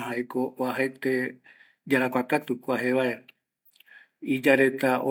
jaeko oajaete yarakuakatu kua jevae, iya reta